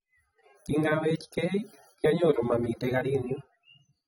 kingawechkei kyanyoru mamiten karinyu